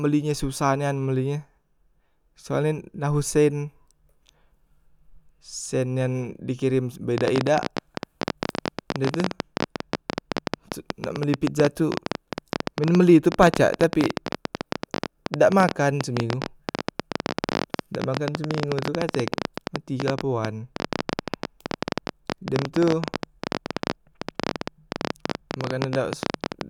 beli nye susah nian nak beli nye, soalnye naho sen, sen yang di kerem be sedak idak, de tu nak beli pizza tu, men beli tu pacak tapi dak makan semingu, dak makan semingu tu katek mati kelapoan, dem tu makanan dak s